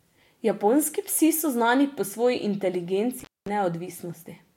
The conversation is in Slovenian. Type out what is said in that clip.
Japonski psi so znani po svoji inteligenci neodvisnosti.